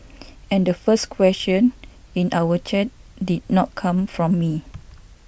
and the first question in our chat did not come from me